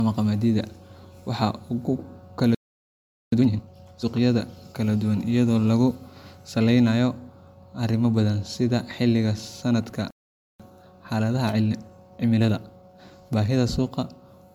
ama qamadi, waxa uu ku kala duwan yahay suuqyada kala duwan iyadoo lagu salaynayo arrimo badan sida xilliga sanadka, xaaladaha cimilada, baahida suuqa,